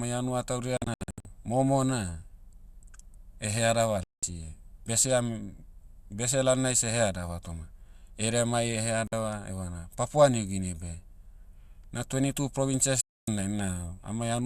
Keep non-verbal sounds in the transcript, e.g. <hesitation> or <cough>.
hanua taudia na, momo na, <hesitation> headava lasi. Beseam- bese lalonai seh headava toma, eremai <hesitation> headava evana papua niugini beh, na twenty two provinces lalnai na, amai hanua